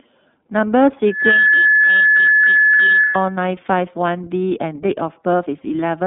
number sequence is S eight six three four nine five one D and date of birth is eleven